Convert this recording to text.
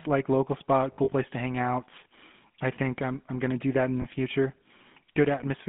like local spot, cool place to hang out. I think I'm I'm gonna do that in the future. Good atmosphere.